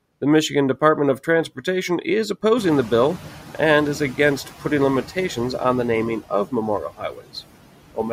The Michigan Department of Transportation is opposing the bill and is against putting limitations on the naming of memorial highways.